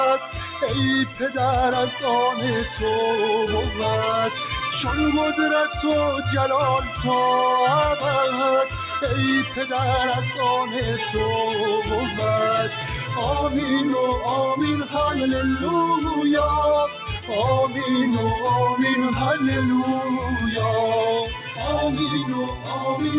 ای پدر از آن تو بود چون قدرت و جلال تا عبد ای پدر از آن تو camino